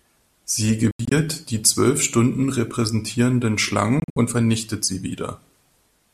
Sie gebiert die zwölf Stunden repräsentierenden Schlangen und vernichtet sie wieder.